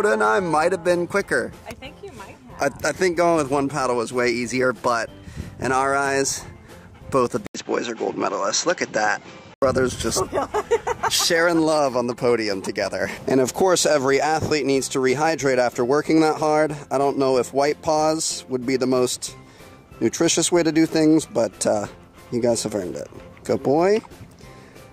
and I might have been quicker. I think you might have. I, I think going with one paddle was way easier, but in our eyes, both of these boys are gold medalists. Look at that. Brothers just oh, sharing love on the podium together. And of course, every athlete needs to rehydrate after working that hard. I don't know if white paws would be the most nutritious way to do things, but uh, you guys have earned it. Good boy.